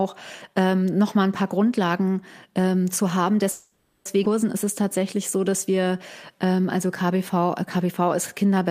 ähm, nochmal ein paar Grundlagen ähm, zu haben. Deswegen Kursen ist es tatsächlich so, dass wir, ähm, also KBV, KBV ist Kinder